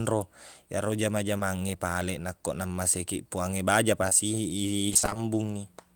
iyaro jama-jamangnge pale nakko nammaseikiq puang e baja pasti i sambungngi